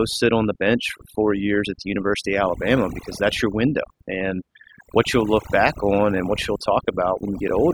sit on the bench for four years at the University of Alabama because that's your window. And what you'll look back on and what you'll talk about when you get older